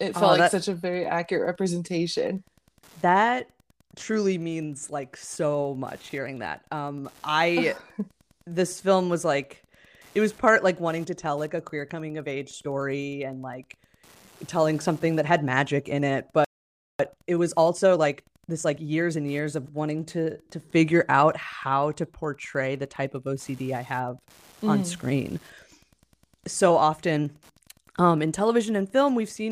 it felt oh, like such a very accurate representation. That truly means like so much hearing that. Um, I, this film was like, it was part like wanting to tell like a queer coming of age story and like telling something that had magic in it, but it was also like this like years and years of wanting to to figure out how to portray the type of OCD I have mm. on screen. So often um, in television and film, we've seen